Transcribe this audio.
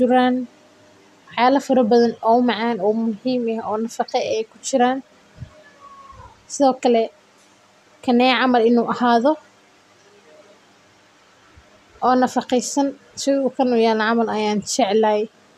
sithokale kan oo kale ahado oo nafaqesan sitha kan camal in u ahadho ayan jeclahay.